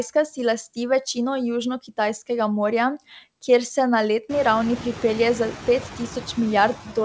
si lasti večino Južnokitajskega morja, kjer se na letni ravni prepelje za pet tisoč milijard